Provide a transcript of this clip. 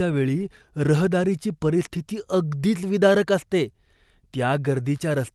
वेळी रहदारीची परिस्थिती अगदीच विदारक असते. त्या गर्दीच्या